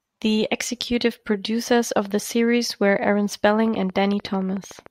The executive producers of the series were Aaron Spelling and Danny Thomas.